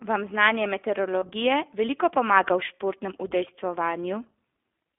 Vam znanje meteorologije veliko pomaga v športnem udejstvovanju?